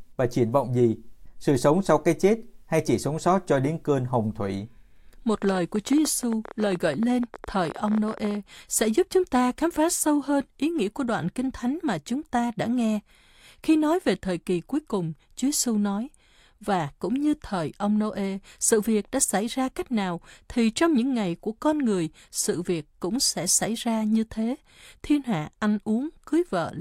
và triển vọng gì, sự sống sau cái chết hay chỉ sống sót cho đến cơn hồng thủy. Một lời của Chúa Giêsu, lời gợi lên thời ông Noe sẽ giúp chúng ta khám phá sâu hơn ý nghĩa của đoạn kinh thánh mà chúng ta đã nghe. Khi nói về thời kỳ cuối cùng, Chúa Giêsu nói: và cũng như thời ông Noe, sự việc đã xảy ra cách nào thì trong những ngày của con người, sự việc cũng sẽ xảy ra như thế. Thiên hạ ăn uống, cưới vợ